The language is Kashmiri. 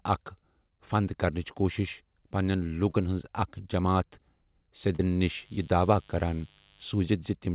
اکھ فند کرنٕچ کوشِش ، پننین لوٗکن ہنز اکھ جماتھ سِدھین نِش یہِ داعوا کران سوٗزِتھ زِ تِم